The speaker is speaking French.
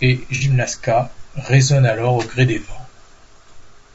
et Gymnasqua résonnent alors au gré des vents...